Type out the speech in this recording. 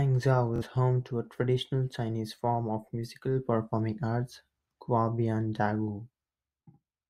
Cangzhou is home to a traditional Chinese form of musical performing arts, Kuaiban Dagu.